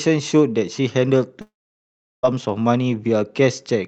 show that she hand to sums of money via cash